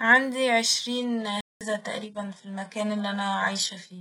عندي عشرين نافذة تقريبا في المكان اللي أنا عايشه فيه